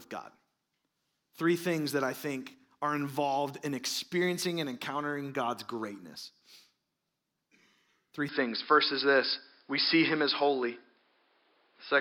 God, three things that I think are involved in experiencing and encountering God's greatness. Three things. First is this we see him as holy. Second